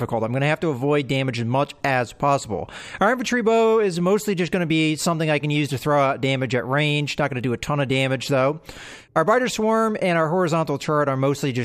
difficult. I'm going to have to avoid damage as much as possible. Our infantry bow is mostly just going to be something I can use to throw out damage at range. Not going to do a ton of damage, though. Our biter swarm and our horizontal turret are mostly just